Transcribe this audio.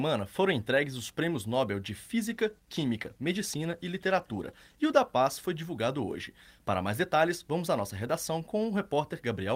semana foram entregues os prêmios Nobel de Física, Química, Medicina e Literatura, e o da Paz foi divulgado hoje. Para mais detalhes, vamos à nossa redação com o repórter Gabriel